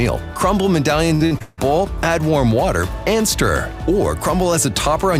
meal, crumble medallions into a bowl, add warm water, and stir. Or crumble as a topper on